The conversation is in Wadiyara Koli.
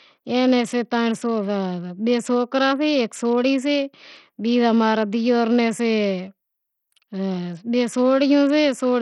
اینے سے بئے سوکرا سے ہیک سوری سے بیزو ماں رے دیور نیں سے بئے سوریوں سے